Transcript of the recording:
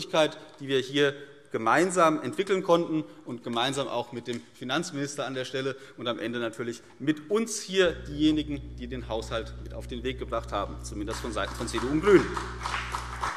Möglichkeit, die wir hier gemeinsam entwickeln konnten und gemeinsam auch mit dem Finanzminister an der Stelle und am Ende natürlich mit uns hier diejenigen, die den Haushalt mit auf den Weg gebracht haben, zumindest von Seiten von CDU und GRÜNEN.